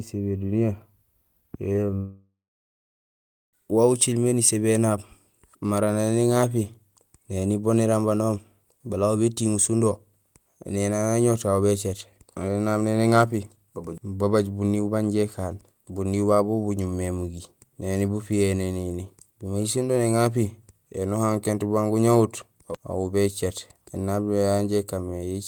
nisébiyé duniyee yo yoomé Wa ociilmé nisébi énaab, mara néni éŋapi, néni bo néramba noom, bala aw bétiŋul sindo, néni aan añowuti aw bécéét. Mara énaab néni éŋapi, babaaj buniiw banja ékaan. Buniiw babu bo boŋumé émugi éni bupiyohé nénini. Bu may sindo néŋapi, éni uhankénut, bugaan guñowut, aw bécéét. Ēnaab wo wawé wanja ékaan mé